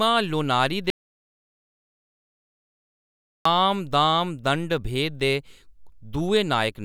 लोनारी 'साम दाम दंड भेद' दे दुए नायक